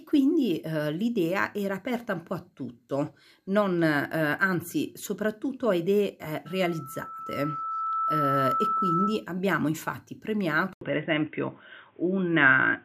quindi eh, l'idea era aperta un po' a tutto, non, eh, anzi soprattutto a idee eh, realizzate. Eh, e quindi abbiamo infatti premiato per esempio una,